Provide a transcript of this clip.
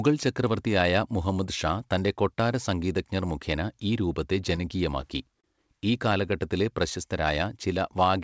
മുഗൾ ചക്രവർത്തിയായ മുഹമ്മദ് ഷാ തൻ്റെ കൊട്ടാര സംഗീതജ്ഞർ മുഖേന ഈ രൂപത്തെ ജനകീയമാക്കി, ഈ കാലഘട്ടത്തിലെ പ്രശസ്തരായ ചില